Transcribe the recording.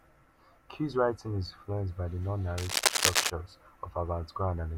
Qiu's writing is influenced by the non-narrative structures of avant-garde and